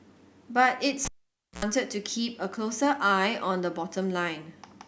but it's wanted to keep a closer eye on the bottom line